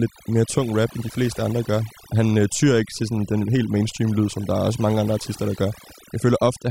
lidt mere tung rap, end de fleste andre gør. Han øh, tyrer ikke til sådan den helt mainstream lyd, som der er også mange andre artister, der gør. Jeg føler ofte, at